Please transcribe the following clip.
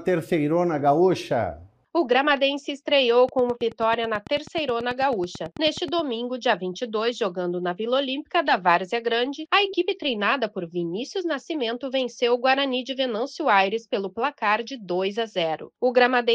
Terceirona Gaúcha. O Gramadense estreou com vitória na Terceirona Gaúcha. Neste domingo, dia 22, jogando na Vila Olímpica da Várzea Grande, a equipe treinada por Vinícius Nascimento venceu o Guarani de Venâncio Aires pelo placar de 2 a 0. O Gramadense